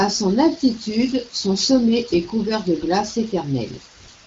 à son altitude, son sommet est couvert de glaces éternelles.